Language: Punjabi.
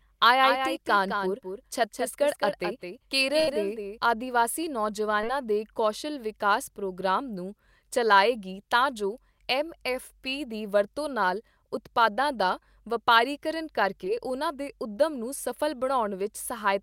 I I T, Kanpur Chhattisgarh ਅਤੇ ਕੇਰਲ ਦੇ ਆਦੀਵਾਸੀ ਨੌਜਵਾਨਾਂ ਦੇ ਕੌਸ਼ਲ ਵਿਕਾਸ ਪ੍ਰੋਗਰਾਮ ਨੂੰ ਚੱਲਾਏਗੀ ਤਾਂ ਜੋ ਐੱਮ ਐੱਫ ਪੀ ਦੀ ਵਰਤੋਂ ਨਾਲ ਉਤਪਾਦਾਂ ਦਾ ਵਪਾਰੀਕਰਨ ਕਰਕੇ ਉਨ੍ਹਾਂ ਦੇ ਉੱਦਮ ਨੂੰ ਸਫ਼ਲ ਬਣਾਉਣ ਵਿੱਚ ਸਹਾਇਤਾ